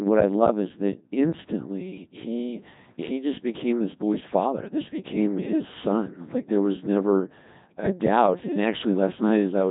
what I love is that instantly he he just became this boy's father. This became his son. Like there was never a doubt. And actually, last night, as I